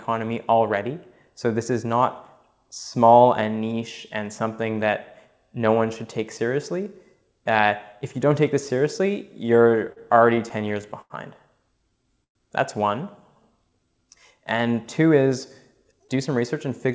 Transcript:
economy already. So this is not small and niche and something that no one should take seriously. Uh, if you don't take this seriously, you're already 10 years behind. That's one. And two is do some research and figure